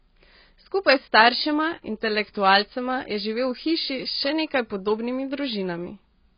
Skupaj s staršema, intelektualcema, je živel v hiši s še nekaj podobnimi družinami.